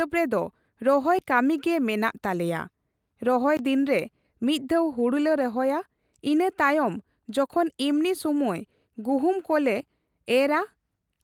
ᱨᱮᱫᱚ ᱨᱚᱦᱚᱭ ᱠᱟᱢᱤ ᱜᱮ ᱢᱮᱱᱟᱜ ᱛᱟᱞᱮᱭᱟ ᱾ᱨᱚᱦᱚᱭ ᱫᱤᱱᱨᱮ ᱢᱤᱫ ᱫᱷᱟᱣ ᱦᱩᱲᱩᱞᱮ ᱨᱚᱦᱚᱭᱟ ᱤᱱᱟᱹ ᱛᱟᱭᱚᱢ ᱡᱚᱠᱷᱚᱱ ᱮᱢᱱᱤ ᱥᱩᱢᱟᱹᱭ ᱜᱩᱦᱩᱢ ᱠᱚᱞᱮ ᱮᱨᱟ